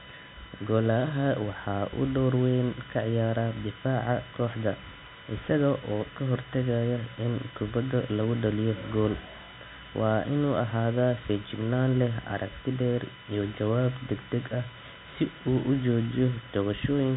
golhayaha waxa uu door weyn kaciyara difaca kohda isaga oo kahortagaya in kubada lagudaliyo gooal wa inu ahada fayajignan leh aragti leh iyo jwab dagdag ah si uu ujojiyo daqashoyinka